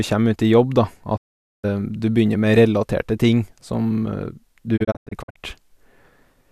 du kjem ut i jobb, da, du begynner med relaterte ting som du etterhvert